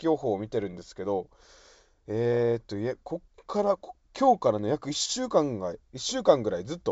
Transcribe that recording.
気予報を見てるんですけど、えー、っと、いえ、こっから、今日からね、約1週間が、1週間ぐらいずっと